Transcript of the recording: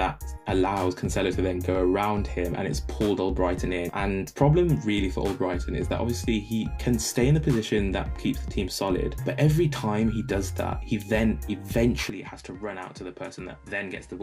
that allows Cancelo to then go around him, and it's pulled Albrighton in. And problem really for Albrighton is that obviously he can stay in the position that keeps the team solid, but every time he does that, he then eventually has to run out to the person that then gets the